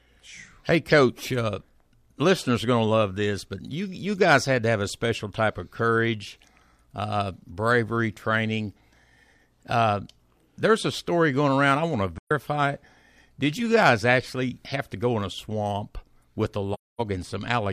Hey, Coach, uh, listeners are going to love this, but you, you guys had to have a special type of courage, uh, bravery, training. Uh, there's a story going around. I want to verify it. Did you guys actually have to go in a swamp with a log and some